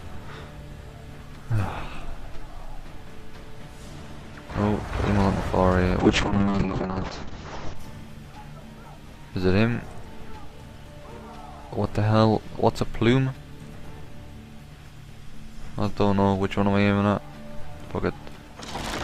oh, I'm on the floor here. Which one am I looking at? Is it him? What the hell? What's a plume? I don't know which one am I aiming at. Fuck it.